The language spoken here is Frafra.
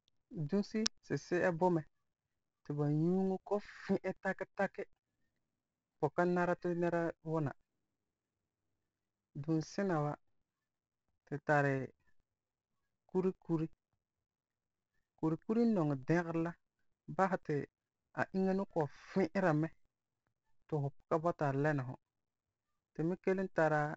Dusi sisi'a boi mɛ ti bu yuuŋo kɔ'ɔm fi'ɛ taki taki pugum ka nara ti nɛra wuna. Dunsina wa tu tari kurikuri. Kurikuri n nɔŋɛ dɛgerɔ la basɛ ti a inya ni kɔ'ɔm fi'ira mɛ ti fu pugum ka bɔta a lɛna fu. Tu me kelum tara